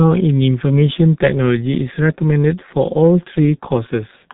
in information technology is recommended for all three courses